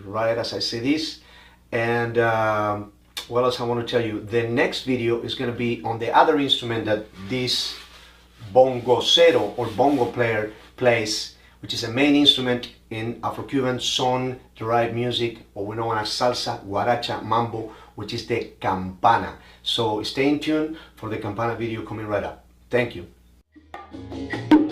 right as I say this. And um, what else I want to tell you? The next video is going to be on the other instrument that this bongosero or bongo player plays, which is a main instrument in Afro-Cuban son-derived music, or we know as salsa, guaracha, mambo, which is the campana. So stay in tune for the campana video coming right up. Thank you.